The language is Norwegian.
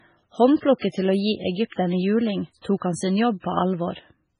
Håndplukket til å gi egypterne juling, tok han sin jobb på alvor.